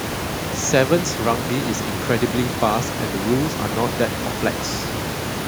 sevens Rugby is incredibly fast and the rules are not that complex